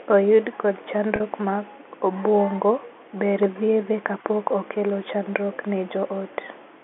oyud kod chandruok mag obuongo, ber thiedhe kapok okelo chandruok ne joot.